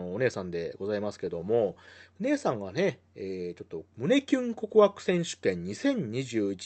の、お姉さんでございますけども、姉さんがね、えー、ちょっと、胸キュン告白選手権2021